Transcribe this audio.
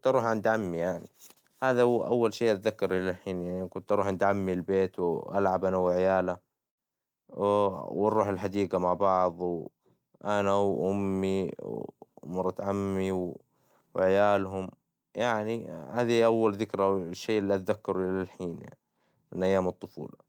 أروح عند عمي، هذا أول شيء أتذكره إلى الحين، كنت أروح عند أمي البيت والعبان وعياله ونروح الحديقة مع بعظ أنا أمي ومرت عمي وعيالهم، يعني هذا أول ذكرى الشي إللي أذكره إلى الحين من أيام الطفولة.